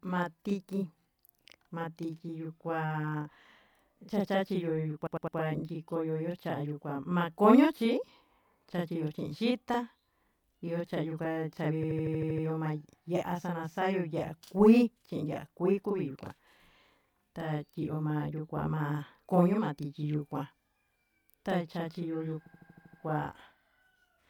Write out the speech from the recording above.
ma tityi ma tityi yukua chachachiyo nyiko yo io cha'a yukua ma koño chi chachiyo chi'i xita io chara yukua io cha'a saviyo ma ya'a sanasayo ya'a kuii chi'i ya'a kuii kuivi yukua ta tyiyo ma yukua ma koño ma tityi yukua tachachiyo yukua